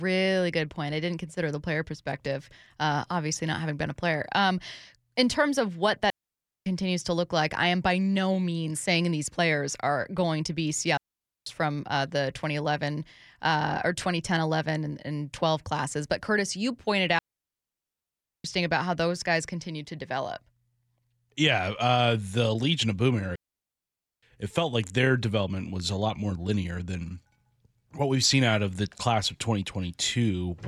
really good point. I didn't consider the player perspective. Uh, obviously not having been a player. Um, in terms of what that continues to look like, I am by no means saying these players are going to be Seattle's from uh, the 2011 uh, or 2010, 11, and, and 12 classes. But Curtis, you pointed interesting about how those guys continued to develop. Yeah, uh, the Legion of Boom era it felt like their development was a lot more linear than what we've seen out of the class of 2022,